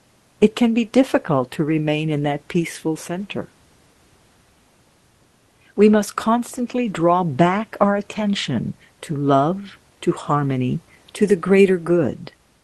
it can be difficult to remain in that peaceful center. We must constantly draw back our attention to love, to harmony, to the greater good.